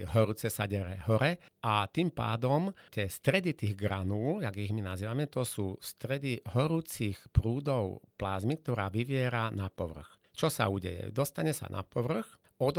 Horúce sa dere hore a tým pádom tie stredy tých granúl, jak ich my nazývame, to sú stredy horúcich prúdov plazmy, ktorá vyviera na povrch. Čo sa udeje? Dostane sa na povrch,